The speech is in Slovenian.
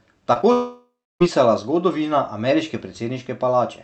Tako pisala zgodovina ameriške predsedniške palače.